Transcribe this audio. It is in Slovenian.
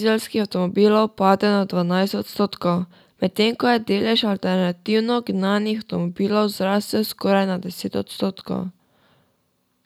dizelskih avtomobilov padel na dvanajst odstotkov, medtem ko je delež alternativno gnanih avtomobilov zrasel skoraj na deset odstotkov.